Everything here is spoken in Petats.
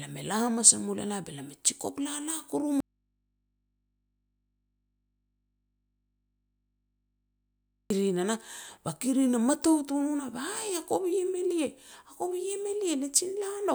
lam e la hamas a mul e nah be lam e jikop lala kuru kirin e nah ba kirin e matout o no nah, "Aih, hakovi em elia, hakovi em elia le jin la nouk."